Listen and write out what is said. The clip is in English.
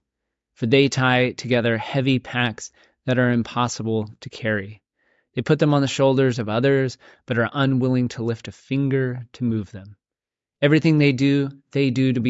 For they tie together heavy packs that are impossible to carry. They put them on the shoulders of others, but are unwilling to lift a finger to move them. Everything they do, they do to be